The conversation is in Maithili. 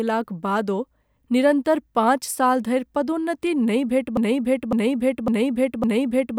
कयलाक बादो निरन्तर पाँच साल धरि पदोन्नति नहि भेटबाक